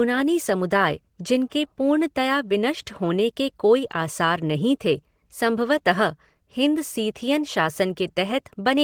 यूनानी समुदाय, जिनके पूर्णतया विनष्ट होने के कोई आसार नहीं थे, संभवतः हिंद सीथियन शासन के तहत बने